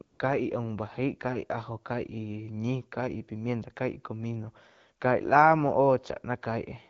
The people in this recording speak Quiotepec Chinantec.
Kaig aum ba jaig, Kaig ajo kaig ñi kaig pimienta caig comino caig lá muo óh chá ná caig